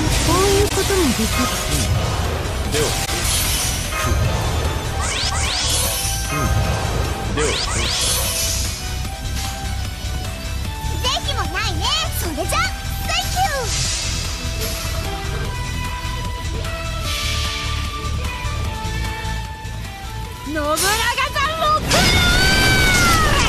こういうこともできる、では信長